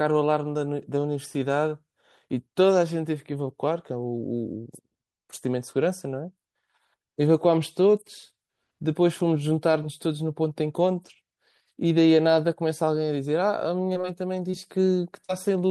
o alarme da, nu- da universidade e toda a gente teve que evacuar, que é o o procedimento de segurança, não é? Evacuámos todos, depois fomos juntar-nos todos no ponto de encontro, e daí a nada começa alguém a dizer: Ah, a minha mãe também diz que que está sem luz